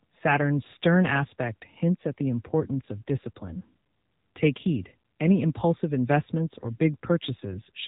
Saturn's stern aspect hints at the importance of discipline, Take heed. Any impulsive investments or big purchases should